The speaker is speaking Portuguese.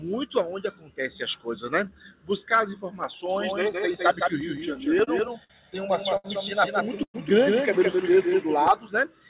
muito aonde acontecem as coisas, né? Buscar as informações, né? Você sabe que o Rio de Janeiro tem uma, assim, uma miscigenação muito grande de cabelos crespos ondulados, né?